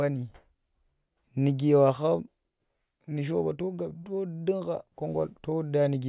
bani nuke wa kha nu sho ba to gabbi to dungkha gha konggol to da nu